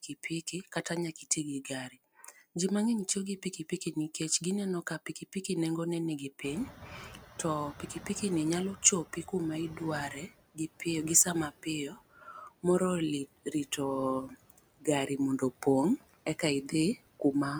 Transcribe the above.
piki piki kata nyaka iti gi gari. Ji mangeny tiyo gi piki piki nikech gi neno ka piki piki nengo ne ni piny to piki piki ni nyalo chopi kuma idware gi piyo gi saa ma piyo molo lito rito gari mondo opong e ka idhi kuma